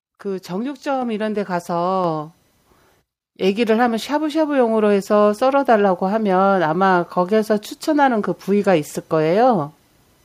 그 정육점 이런 데 가서 얘기를 하면 샤브샤브용으로 해서 썰어달라고 하면 아마 거기에서 추천하는 그 부위가 있을 거예요.